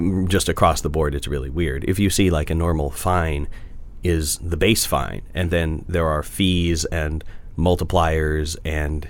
just across the board, it's really weird. If you see like a normal fine is the base fine, and then there are fees and multipliers and